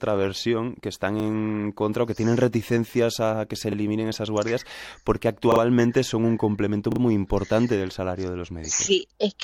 otra versión, que están en contra o que tienen reticencias a que se eliminen esas guardias porque actualmente son un complemento muy importante del salario de los médicos. Sí, es